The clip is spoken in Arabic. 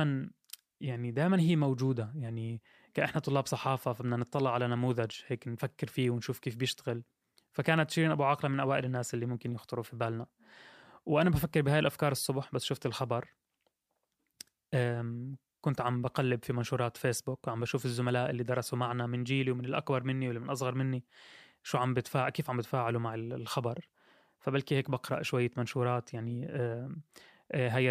يعني دائما هي موجوده يعني كاحنا طلاب صحافه فبدنا نطلع على نموذج هيك نفكر فيه ونشوف كيف بيشتغل فكانت شيرين ابو عاقله من اوائل الناس اللي ممكن يخطروا في بالنا وانا بفكر بهاي الافكار الصبح بس شفت الخبر كنت عم بقلب في منشورات فيسبوك وعم بشوف الزملاء اللي درسوا معنا من جيلي ومن الاكبر مني واللي من اصغر مني شو عم بتفاعل كيف عم بتفاعلوا مع الخبر فبلكي هيك بقرا شويه منشورات يعني آه، هيا